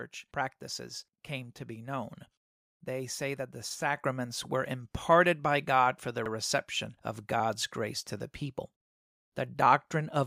church practices came to be known. They say that the sacraments were imparted by God for the reception of God's grace to the people. The doctrine of